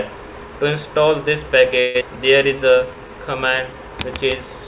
to install this package there is a command which is